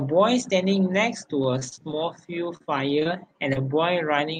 boy standing next to a small field fire and a boy running